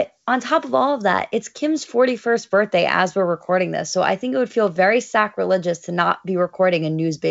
on top of all of that, it's Kim's 41st birthday as we're recording this. So I think it would feel very sacrilegious to not be recording a news